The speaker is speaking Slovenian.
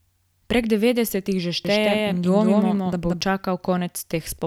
Prek devetdeset jih že šteje in dvomimo, da bo učakal konec teh